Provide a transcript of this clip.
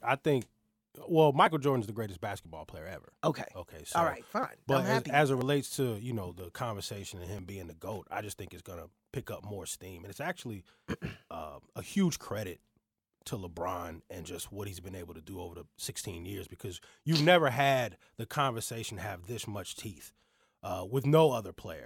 I think. Well, Michael Jordan's the greatest basketball player ever. Okay. Okay. So, All right. Fine. But as, as it relates to you know the conversation and him being the goat, I just think it's gonna pick up more steam, and it's actually uh, a huge credit to LeBron and just what he's been able to do over the 16 years because you've never had the conversation have this much teeth uh, with no other player.